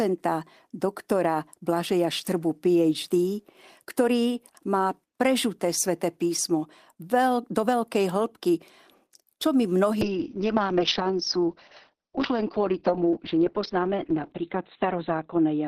docenta, doktora Blažeja Štrbu PhD, ktorý má prežuté sveté písmo veľ, do veľkej hĺbky, čo my mnohí nemáme šancu už len kvôli tomu, že nepoznáme napríklad starozákonné